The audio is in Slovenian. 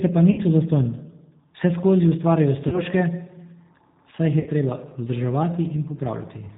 pa niso zastonj, vseskozi ustvarjajo stroške, saj jih treba vzdrževati in popravljati.